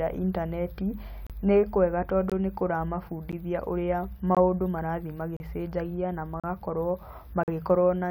intaneti nĩ kwega tondũ nĩ kũramabundithia ũrĩa maũndũ marathi magĩcenjagia na magakorwo magĩkorwo na